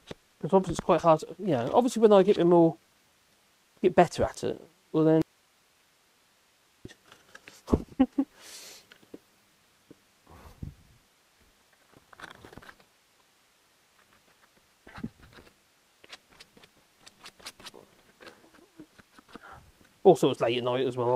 because obviously it's quite hard. To, you know, obviously when I get more, get better at it, well then also, it's late at night as well,